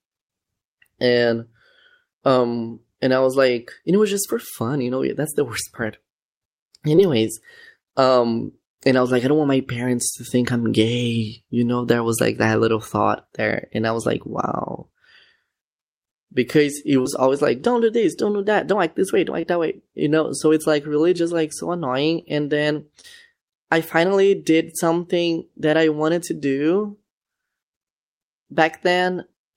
And um, and I was like, it was just for fun, you know, that's the worst part. Anyways, um, and I was like, I don't want my parents to think I'm gay. You know, there was like that little thought there. And I was like, wow. Because it was always like, don't do this, don't do that, don't act this way, don't act that way. You know, so it's like really just like so annoying. And then I finally did something that I wanted to do back then